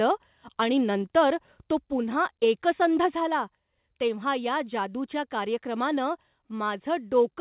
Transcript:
आणि नंतर तो पुन्हा एकसंध झाला तेव्हा या जादूच्या कार्यक्रमानं माझं डोकंच